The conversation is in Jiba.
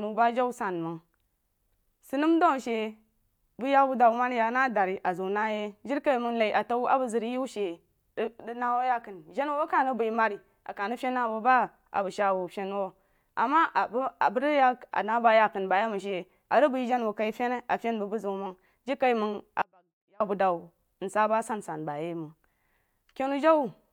penu ba jau sanmang sid nem dwag ashi bəg yau bəg dəu ma rig ya na darí azu naye jirikaī məng nai atau a bəg zəg rig yewu shí rig na wu a yaknu jana wu a ka rig bəi marí a ka rig fení bəg ba abəg shaa wu feni wu ama a bəg bəg rig yak ama ba a yaknu bayiməng shi a rig bəi bəg jana wu kaí fení a fení bəg buzin məng jirikai məng a yau bəg dau nsa ba asansan bayimən shí a rig bəi bəg jana wu kai